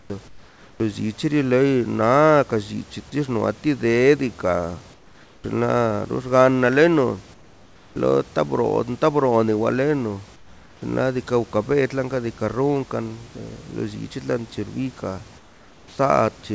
lolli c̱hereḻei naa ka lli che te xno ati de diikaꞌ xun ḻa loxga naleno lo tabro ntabro wa leno xnaꞌ diikaꞌ wka bedḻan ka diikaꞌ ronkan l- llitch lan chtḻə diikaꞌ saatch